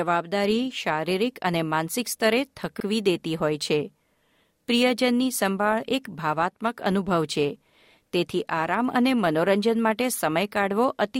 જવાબદારી શારીરિક અને માનસિક સ્તરે થકવી દેતી હોય છે પ્રિયજનની સંભાળ એક ભાવાત્મક અનુભવ છે તેથી આરામ અને મનોરંજન માટે સમય કાઢવો